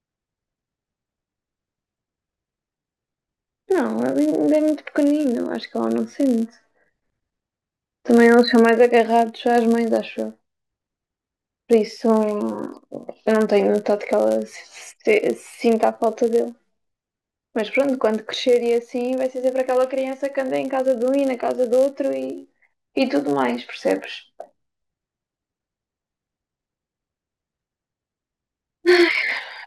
Não, ele ainda é muito pequenino, acho que ela não sente. Também eles são mais agarrados às mães, acho eu. Por isso hum, eu não tenho notado que ela se, se- se sinta a falta dele. Mas pronto, quando crescer e assim, vai ser sempre aquela criança que anda em casa de um e na casa do outro e, e tudo mais, percebes?